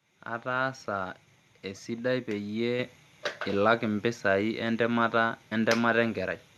etaasa esidai peyie ilak mpisai entemata entemata enkerai